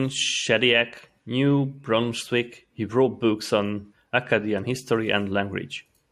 Shediac, New Brunswick, he wrote books on Acadian history and language.